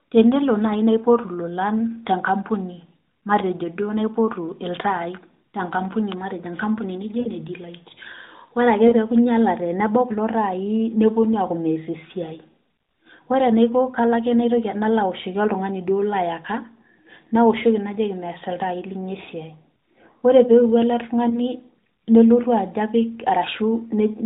Tenelo naaji naipotu lolan tenkampuni matejo duo naipotu iltai tenkampuni naijo ene de light orake pee eku einyalate nebau kulo taai neeku mees esiai ore enaiko kalo ake nalo aoshoki oltungani duo layaka naoshoki najoki mees iltai linyi esiai ,ore pee eyeuo ele tungani nelotu ejo apik